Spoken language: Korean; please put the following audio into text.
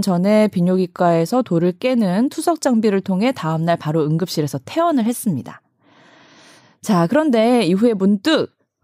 전에 비뇨기과에서 돌을 깨는 투석 장비를 통해 다음날 바로 응급실에서 퇴원을 했습니다. 자, 그런데 이후에 문득